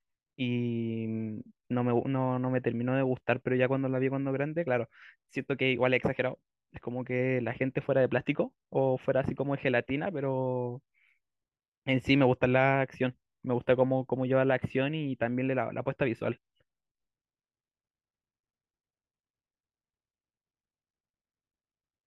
y mm, no me, gu- no, no me terminó de gustar, pero ya cuando la vi cuando grande, claro, siento que igual es exagerado. Es como que la gente fuera de plástico o fuera así como de gelatina, pero en sí me gusta la acción. Me gusta cómo, cómo lleva la acción y también le la, la puesta visual.